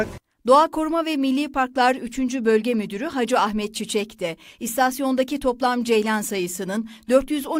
Doğa Koruma ve Milli Parklar 3. Bölge Müdürü Hacı Ahmet Çiçek de istasyondaki toplam ceylan sayısının 413'e